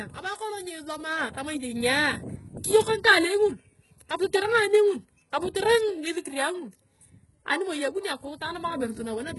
daang. Anibo kerai kolong nyisomaa tama itikienge, kiyok ngikalei ngul kape totwar nganei ngunkape totwarngisikiria ngul animoi ebunia, kiuta nabo ngaberu nabu napei